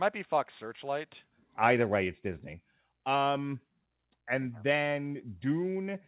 might be Fox Searchlight. Either way, it's Disney. Um, and then Dune,